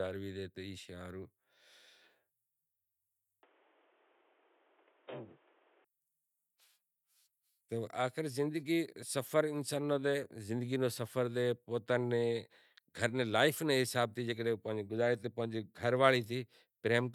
گزاریں عیش ہاروں کری ریا۔ آخر زندگی نو سفر